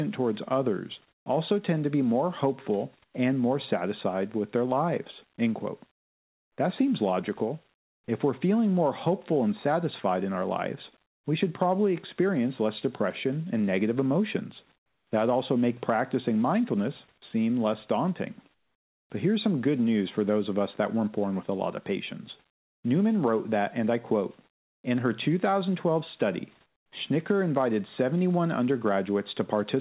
towards others also tend to be more hopeful and more satisfied with their lives. End quote. That seems logical. If we're feeling more hopeful and satisfied in our lives, we should probably experience less depression and negative emotions. that also make practicing mindfulness seem less daunting. But here's some good news for those of us that weren't born with a lot of patience. Newman wrote that, and I quote, in her 2012 study, Schnitker invited 71 undergraduates to participate